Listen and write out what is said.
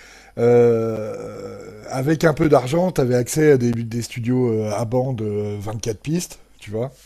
euh, avec un peu d'argent, tu avais accès à des, des studios euh, à bande 24 pistes, tu vois.